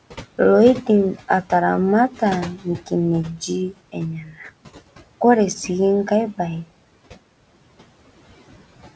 loidim ataramata inkinyeji enyanak koree sii kae bae